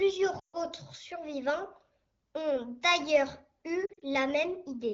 Plusieurs autres survivants ont d'ailleurs eu la même idée.